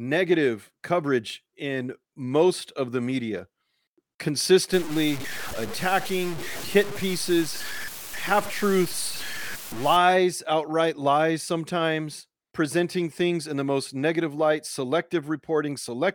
negative coverage in most of the media, consistently attacking hit pieces, half truths, lies, outright lies sometimes presenting things in the most negative light, selective reporting, selective